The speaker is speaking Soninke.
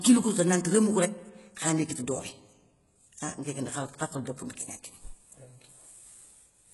nkilou kou khiri nanti rémou kou rék khaya ndi kita domé, ah nkéké nda nhakhilou dépou ni ké gna kininŋa.